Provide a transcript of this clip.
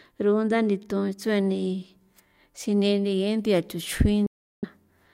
rugunda ni thoan tsuen ni sine ni ngee nthia tuchjuin